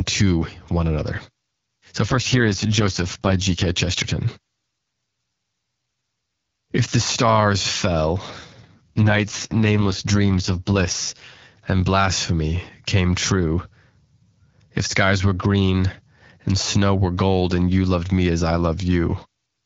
to one another. So, first, here is Joseph by G.K. Chesterton. If the stars fell, night's nameless dreams of bliss and blasphemy came true. If skies were green and snow were gold, and you loved me as I loved you.